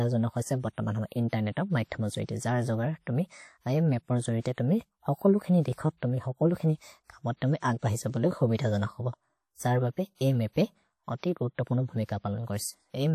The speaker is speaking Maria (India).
धब जोन होइसे बत्तमन् हुम इन्तेर्नेत् उप् मैथम जोइते जर् जो गर तुम्हि अय मप् अर् जोइते तुम्हि हकोलु किनि देख तुम्हि हकोलु किनि कमत् तुम्हि अग् बहिसो बोले होबि धब जोन होबो जर् बपे ए मप् ए अति उर्त पुनो भुमिक अपलन् गोर्सि, ए